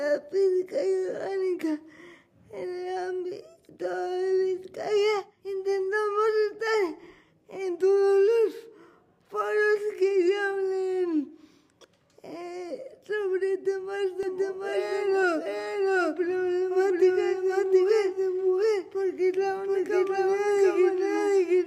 física y orgánica en el ámbito de Vizcaya. sobre temas de mujer o, problemáticas de mujer, porque es la única manera de